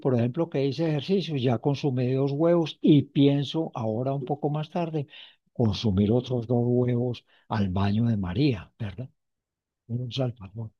por ejemplo, que hice ejercicio, ya consumí dos huevos y pienso ahora un poco más tarde consumir otros dos huevos al baño de María, ¿verdad? Unos alfajores,